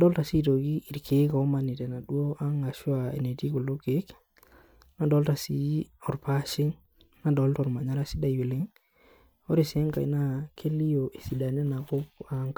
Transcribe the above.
adolta sii aitoki irkeek oshi loomanita enaduo aang' ashu aa enetii kuldo keek, nadolta sii orpaashe, nadolta ormanyara sidai oleng'. Ore sii enkae naa kelio esidano ina kop aa